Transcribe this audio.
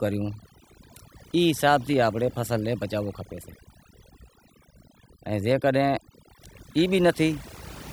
کروں، ای حساب سی آنپڑے فصل نیں بچاوو کھپے سے، ان جیکڈنہں ای بھی نتھی،